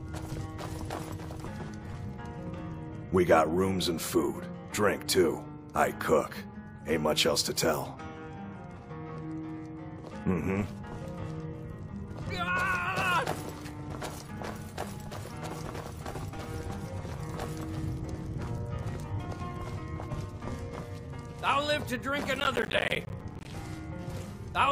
We got rooms and food. Drink, too. I cook. Ain't much else to tell. Mm-hmm. I'll live to drink another day. I'll